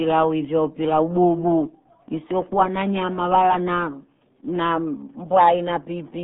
pilau ivo pilau bubuu, isiokua na nyama wana na- mbwai pipili